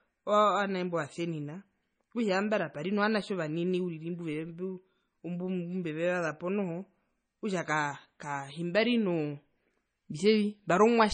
oo ovanatje imbo vasenina okutja ambara pari novanatje ovanene uriri mbuve mbu mbu mbumbevevazapo noho okutja ka ka himbari noo hitjevi mbari omwatje